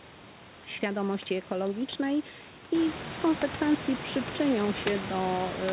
świadomości ekologicznej i w konsekwencji przyczynią się do